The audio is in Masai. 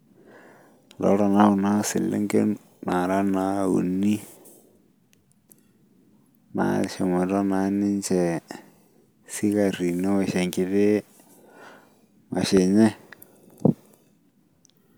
adolta naa kuna selenken naara naa uni nashomoita naa ninche isikarri newosh enkiti masho enye